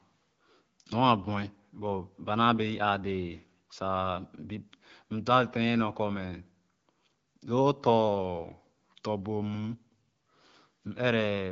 nor a bue but ba naa wee i ãã dee sa bip mdap tenenyie kor me loo tɔ̃ boom tõ bomu m ere